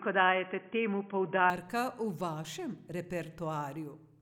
dajete temu poudarka v vašem repertoarju?